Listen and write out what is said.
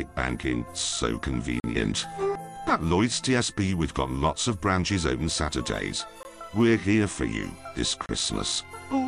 banking so convenient. At Lloyd's TSB we've got lots of branches open Saturdays. We're here for you this Christmas.